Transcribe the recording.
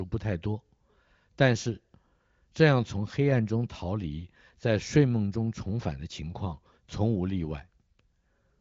不太多，但是这样从黑暗中逃离，在睡梦中重返的情况从无例外。